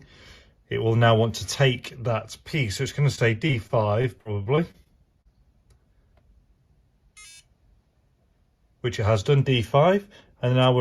it will now want to take that piece. So it's going to say D5 probably, which it has done, D5. And now we're